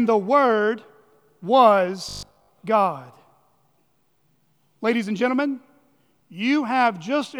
the Word was God. Ladies and gentlemen, you have just